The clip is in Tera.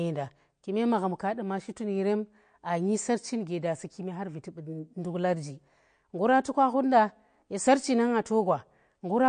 yenda kume magham ka dume shi tun yerem aa nyi sarchi nu ge dasa kuma har viti bu nduk mbu larji ngura to ke hut nda ye sarchi na nga to gwa ngura